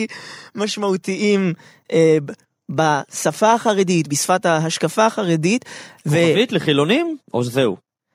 משמעותיים אה, בשפה החרדית, בשפת ההשקפה החרדית. כוכבית ו... לחילונים, או זהו?